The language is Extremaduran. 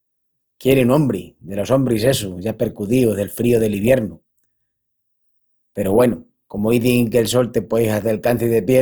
Quieri un ombri, delos ombris essus, ya percudíus del fríu del iviernu. Peru, güenu, comu izin que'l sol te puei hazel canci de piel